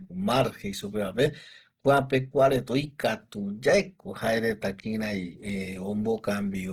jaeko mar jei supe va pe kuape kua reta oikatuye ko jaereta kirai omovambio